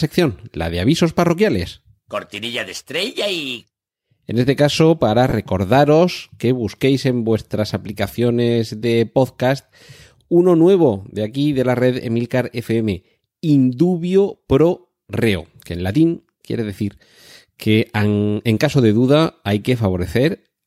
sección, la de avisos parroquiales. Cortinilla de estrella y en este caso, para recordaros que busquéis en vuestras aplicaciones de podcast uno nuevo de aquí, de la red Emilcar FM, Indubio Pro Reo, que en latín quiere decir que en, caso de duda hay que favorecer